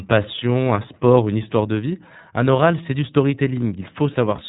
passion, un sport, une histoire de vie. Un oral, c'est du storytelling. Il faut savoir se